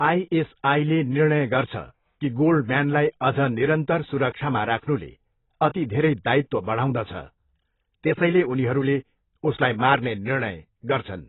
आइएसआईले निर्णय गर्छ कि गोल्डम्यानलाई अझ निरन्तर सुरक्षामा राख्नुले अति धेरै दायित्व बढाउँदछ, त्यसैले उनीहरूले उसलाई मार्ने निर्णय गर्छन्।